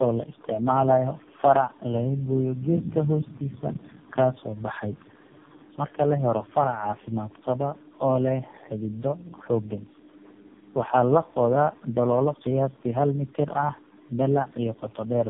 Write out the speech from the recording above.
la isticmaalayo farac laga gooyo geedka hoostiisa kasoo baxay. Marka la helo farac caafimaad qaba oo leh xidido xooggan, waxaa la qodaa dalool qiyaastii hal mitir ah balac iyo qoto dheerba.